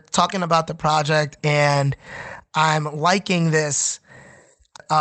talking about the project, and I'm liking this